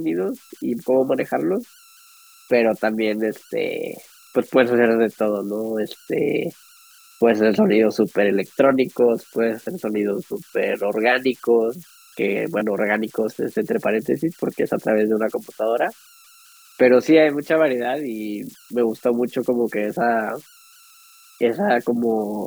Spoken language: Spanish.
sonidos y cómo manejarlos, pero también este, pues puedes hacer de todo, ¿no? Este, puedes hacer sonidos súper electrónicos, puedes hacer sonidos súper orgánicos, que bueno, orgánicos es entre paréntesis porque es a través de una computadora, pero sí hay mucha variedad y me gustó mucho como que esa, esa como